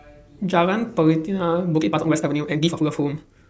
Jalan Pelatina Bukit Batok West Avenue and Gift of Love Home